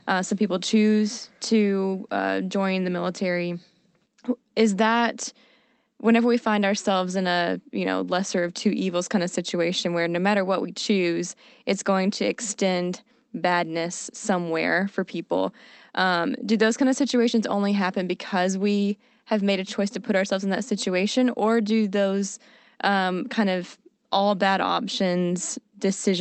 Uh, some people choose to uh, join the military. Is that whenever we find ourselves in a you know lesser of two evils kind of situation where no matter what we choose, it's going to extend badness somewhere for people. Um, do those kind of situations only happen because we have made a choice to put ourselves in that situation, or do those um, kind of all bad options decision